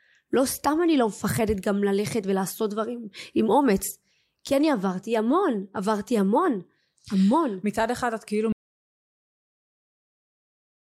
לא סתם אני לא מפחדת גם ללכת ולעשות דברים עם אומץ, כי אני עברתי המון, עברתי המון, המון. מצד אחד את כאילו